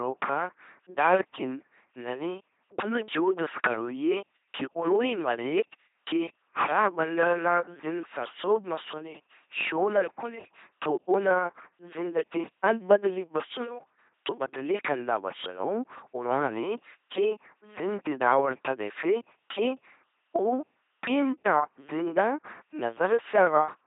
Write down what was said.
کروکا داڑکن ننے دہنو جہدئس کروئی اے کہ ہروئی مریک کہ ہرا بندغ نا زند سرسہب مسنے، شون ہلکنے تو اونا زند ئٹے انت بدلیک بسنو۔ تو بدلیک ہندا بسنو ہُرانے کہ زند ئے داوڑ تدیفے کہ او پینت آ زند آ نظرئس شاغا۔